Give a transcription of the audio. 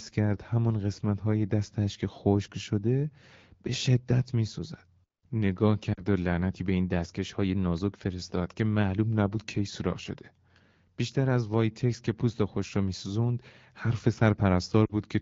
کرد همون قسمت های دستش که خشک شده به شدت می سوزد. نگاه کرد و لعنتی به این دستکش های نازک فرستاد که معلوم نبود کی سوراخ شده. بیشتر از تکس که پوست خوش را میسوزوند حرف سرپرستار بود که